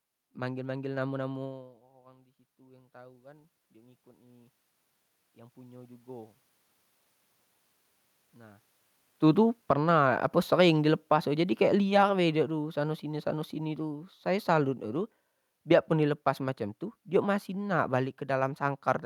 Manggil-manggil namo orang-orang di situyang u kan dio ngikut yang punyo jugo, nah, itu tu sering di lepas tu jadi kayak liar be diok tu sano sini-sano sini tu, sayo salut nyo tu biak di lepas kek gitu diok masih nak balek ke dalam sangkar